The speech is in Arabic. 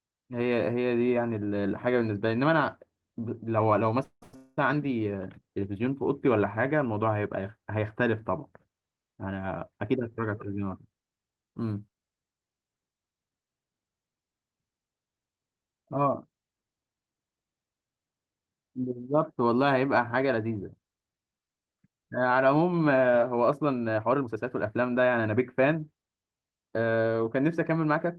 هي هي دي يعني ال- الحاجه بالنسبه لي انما انا ب- لو لو مثلا عندي تلفزيون في اوضتي ولا حاجه الموضوع هيبقى يخ- هيختلف طبعا انا اكيد هتفرج على التلفزيون امم اه بالظبط والله هيبقى حاجه لذيذه آه، على العموم آه، هو اصلا حوار المسلسلات والافلام ده يعني انا بيك فان أه وكان نفسي اكمل معاك اكتر